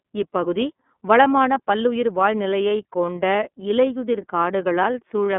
இப்பகுதி வளமான பல்லுயிர் வாழ்நிலையைக் கொண்ட இலையுதிர் காடுகளால்